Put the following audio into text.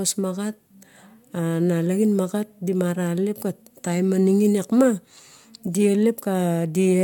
vos maxat nalaxin maxat dimarava lelep katem maingin yak. Ma die lelep ka, die